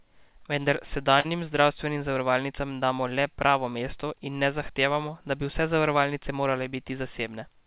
Vendar sedanjim zdravstvenim zavarovalnicam damo le pravo mesto in ne zahtevamo, da bi vse zavarovalnice morale biti zasebne.